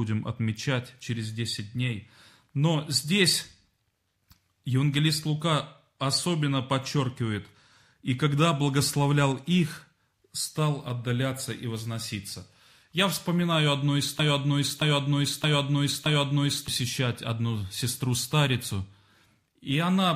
будем отмечать через 10 дней. Но здесь евангелист Лука особенно подчеркивает, и когда благословлял их, стал отдаляться и возноситься. Я вспоминаю одну историю, посещать одну сестру-старицу – и она